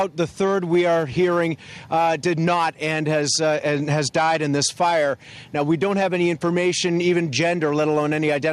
out. The third we are hearing uh, did not and has, uh, and has died in this fire. Now, we don't have any information, even gender, let alone any